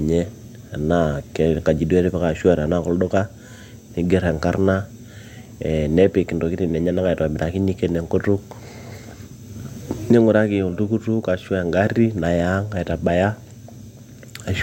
lenye enaa kengaji duo etipika ashua enaa kolduka nigerr enkarrna nepik intokitin enyenak aitobiraki niken enkutuk ning'uraki oltukutuk ashu engarri naya ang aitabaya ashua